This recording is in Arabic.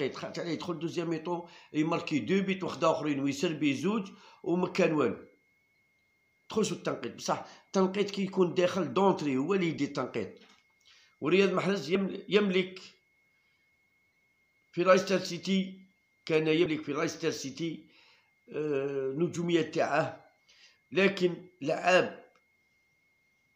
خاطر عليه يعني يدخل دوزيام ايطو يماركي دو بيت وحده اخرين ويسر بيه زوج وما كان والو تدخلش التنقيط بصح التنقيط كي يكون داخل دونتري هو اللي يدي التنقيط ورياض محرز يملك في لايستر سيتي كان يملك في لايستر سيتي آه، نجوميه تاعه لكن لعاب